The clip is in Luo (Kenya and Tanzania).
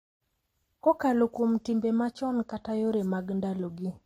Kokalo kuom timbe machon kata yore mag ndalogi.